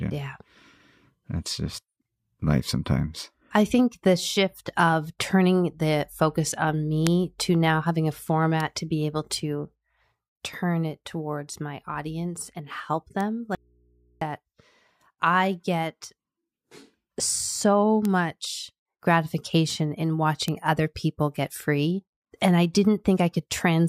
And, yeah. That's just life sometimes. I think the shift of turning the focus on me to now having a format to be able to turn it towards my audience and help them. Like, that I get so much gratification in watching other people get free. And I didn't think I could translate